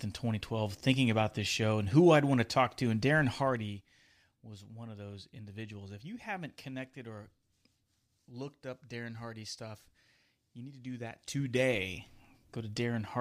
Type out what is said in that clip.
in 2012 thinking about this show and who I'd want to talk to. And Darren Hardy was one of those individuals. If you haven't connected or looked up Darren Hardy stuff, you need to do that today. Go to